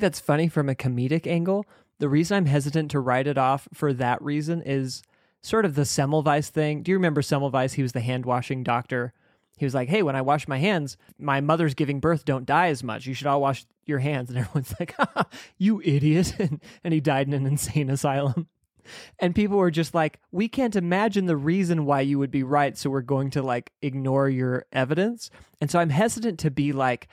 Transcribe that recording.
that's funny from a comedic angle. The reason I'm hesitant to write it off for that reason is sort of the Semmelweis thing. Do you remember Semmelweis? He was the hand washing doctor he was like, "Hey, when I wash my hands, my mother's giving birth don't die as much. You should all wash your hands." And everyone's like, "You idiot!" And, and he died in an insane asylum. And people were just like, "We can't imagine the reason why you would be right, so we're going to like ignore your evidence." And so I'm hesitant to be like,